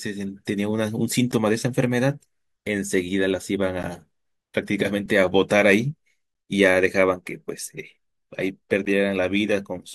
se, sen- tenía una- un síntoma de esa enfermedad, enseguida las iban a prácticamente a botar ahí y ya dejaban que pues eh, ahí perdieran la vida con